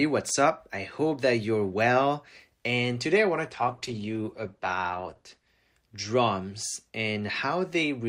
what's up? I hope that you're well. And today I want to talk to you about drums and how they